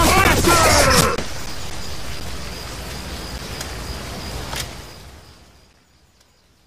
fire!